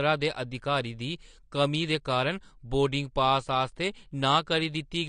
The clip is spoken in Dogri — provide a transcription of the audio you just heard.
दे अधिकार दी कमी दे कारण बोर्डिंग पास आस्तै नांह् करी दित्ती